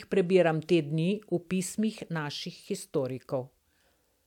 prebiram te dni v Pismih naših historikov.